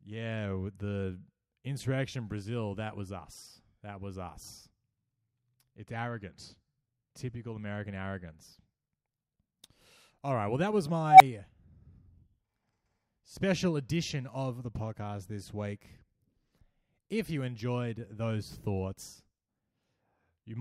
Yeah, the insurrection in Brazil, that was us. That was us. It's arrogant. Typical American arrogance. All right, well, that was my special edition of the podcast this week. If you enjoyed those thoughts, you